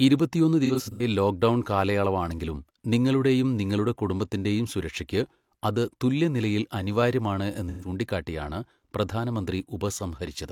ഇരുപത്തിയൊന്ന് ദിവസത്തെ ലോക്ഡൗൺ കാലയളവാണെങ്കിലും നിങ്ങളുടെയും നിങ്ങളുടെ കുടുംബത്തിന്റെയും സുരക്ഷക്ക് അത് തുല്യനിലയിൽ അനിവാര്യമാണ് എന്ന് ചൂണ്ടിക്കാട്ടിയാണ് പ്രധാനമന്ത്രി ഉപസംഹരിച്ചത്.